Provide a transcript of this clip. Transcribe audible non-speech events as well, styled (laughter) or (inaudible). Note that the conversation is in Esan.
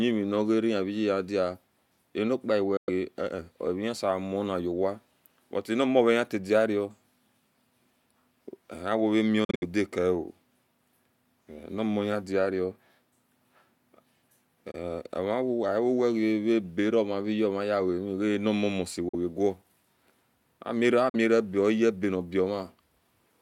enyimi nagaridi a no kpa wege ee eavahise munauowa but ani omo rehitadio (hesitation) awoaminu odiku na omo hidiao (hesitation) awowege aberomave yem yawani abiomi musti ego (hesitation) amirabee or iye boe nigima